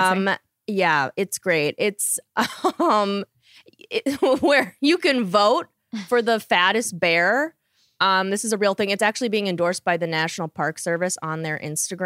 Amazing. Um yeah, it's great. It's um it, where you can vote for the fattest bear. Um this is a real thing. It's actually being endorsed by the National Park Service on their Instagram.